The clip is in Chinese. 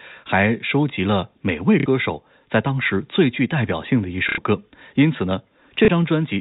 还收集了每位歌手在当时最具代表性的一首歌。因此呢，这张专辑